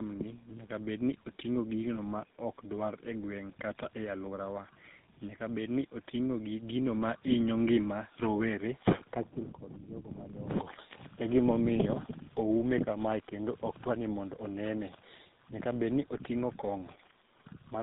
ni nyaka bed ni oting'o gino ma ok dwar e geng' kata e luorawa. Nyaka bed ni oting'o gi gino ma inyo ngima rowere kaachiel kod jogo madongo egimomiyo oume kamae kendo ok dwar ni onene , nyaka bed ni oting'o kongo mano